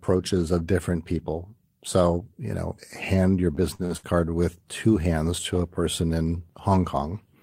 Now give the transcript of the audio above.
approaches of different people. So, you know, hand your business card with two hands to a person in Hong Kong,